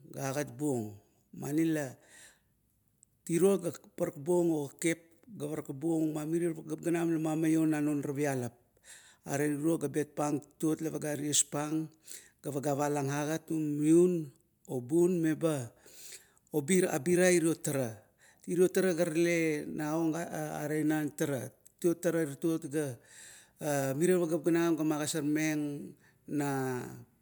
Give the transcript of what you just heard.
gat agat buong. Mani la tiro la parak buong okepkep ga parak mirier pageap ganam la maio na non ara pialap. Are tiro ka bet pang titot la pagea ties pang, ga pagea palang agat mium obun miba abira iro tara. Irio tara ga rale kauna gare inan tare, irio tara titot ga mirie pageap ganam ga magosor meng na